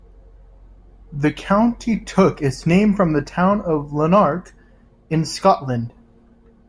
The county took its name from the town of Lanark in Scotland.